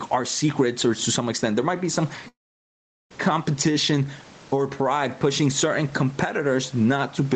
our secrets or to some extent, there might be some competition or pride pushing certain competitors not to